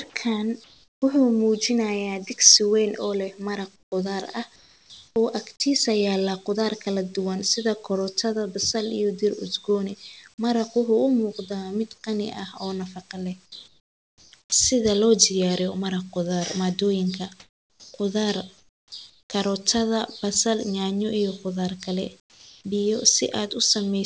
Sawirkan waxuu mujinaaya diksi wayn oo leh maraq qudar ah oo aktisa yaala qudar kaladuwan sida karotada, basal, iyo dir udgoni. Maraqa waxuu u muqda mid qani ah oo nafaqa leh sida lodiyariyo maraqoda madoyinka qudar karotada, basal, yanyo iyo qudar kale biyo si aad u sameyso